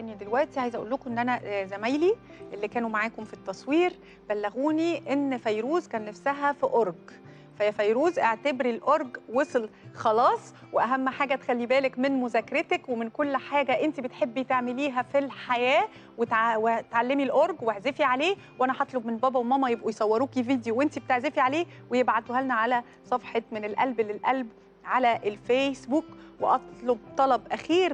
دلوقتي عايزه اقول لكم ان انا آه، زمايلي اللي كانوا معاكم في التصوير بلغوني ان فيروز كان نفسها في اورج فيا فيروز اعتبري الأرج وصل خلاص وأهم حاجة تخلي بالك من مذاكرتك ومن كل حاجة أنت بتحبي تعمليها في الحياة وتع... وتعلمي الأرج واعزفي عليه وأنا هطلب من بابا وماما يبقوا يصوروكي فيديو وأنت بتعزفي عليه ويبعتوها لنا على صفحة من القلب للقلب على الفيسبوك واطلب طلب اخير